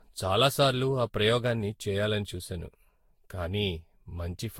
చాలాసార్లు ఆ ప్రయోగాన్నిచేయాలని చూసాను, కానీ మంచి